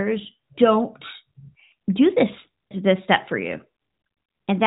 don't do this this step for you. And